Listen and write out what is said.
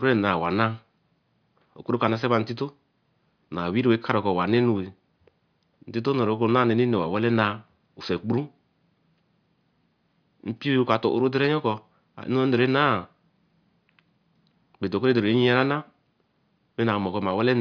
bre ke nah wa nah okuru banase ba intito bah weru karu coh owanenuwee ko uwa wale nah, usenkpurun mpio yo cairi oro ko enu ra doray nah do okuray dor ray yian nah ra ka mor ko owo wale